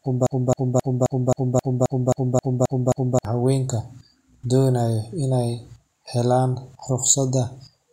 haweenka doonaya in ay helaan ruqsadda